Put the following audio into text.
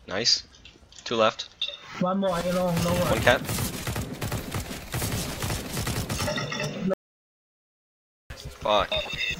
Nice. Two left. One more, you know, lower. One cat. Fuck.